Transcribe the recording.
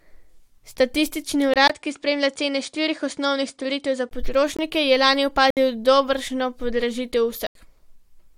Statistični urad, ki spremlja cene štirih osnovnih storitev za potrošnike, je lani opazil dobršno podražitev vseh.